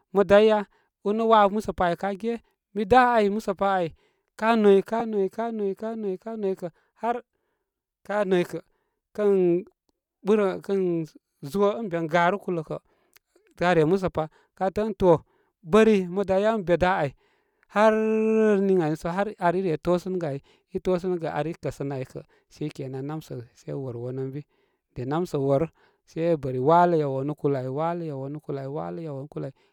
mə daya? Ur nə waa musə pa ai ka ge mi da ay musə pa ai ka noy, ka noy, ka noy, ka noy, ka noy kə har ka noy kə' kən ɓurə kən zo ən ben garu kulə kə' ka re musə pa ka təə ən to bəri mə daya ən be da ai han ən nin ani sə har ar i re i to sə' nə'gə' ai i tosənəgə ai kə' sikenan na'msə se wor won ən bi de nam sə wor, se bəri walə yawanu kulə ai, walə yaw wanu kulə ai, walə yawanu kulə ai.